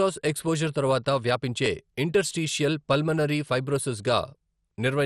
exposure తర్వాత వ్యాపించే interstitial pulmonary ఫైబ్రోసిస్గా